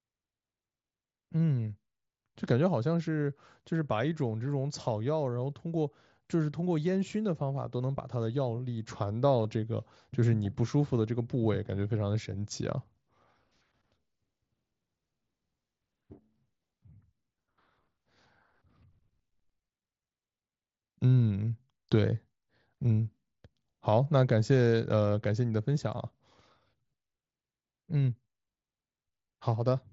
嗯。就感觉好像是就是把一种这种草药，然后通过就是通过烟熏的方法，都能把它的药力传到这个就是你不舒服的这个部位，感觉非常的神奇啊。嗯，对，嗯，好，那感谢呃感谢你的分享啊。嗯，好好的，